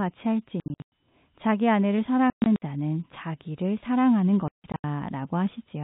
같이 할지니 자기 아내를 사랑하는 자는 자기를 사랑하는 것이라 라고 하시지요.